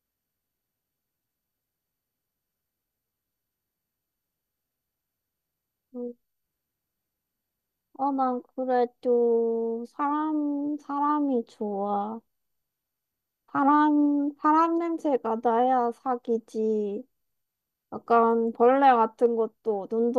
응. 어, 난 그래, 도 사람, 사람이 좋아. 사람, 사람 냄새가 나야 사귀지. 약간 벌레 같은 것도 눈도